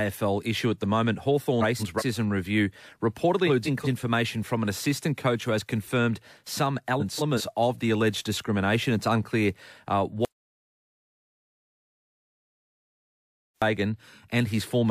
AFL issue at the moment, Hawthorn's racism review reportedly includes information from an assistant coach who has confirmed some elements of the alleged discrimination. It's unclear uh, what Fagan and his former